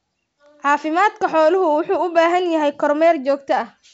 Caafimaadka xooluhu wuxuu u baahan yahay kormeer joogto ah.